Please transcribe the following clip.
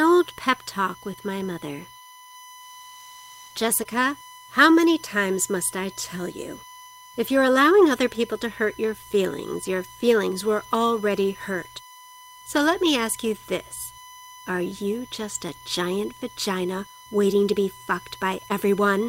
old pep talk with my mother. Jessica, how many times must I tell you? If you're allowing other people to hurt your feelings, your feelings were already hurt. So let me ask you this Are you just a giant vagina waiting to be fucked by everyone?